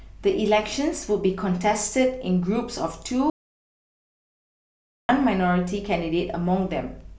the elections would be contested in groups of two one minority candidate among them